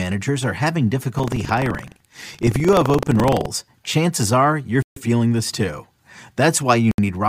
managers are having difficulty hiring. If you have open roles, chances are you're feeling this too. That's why you need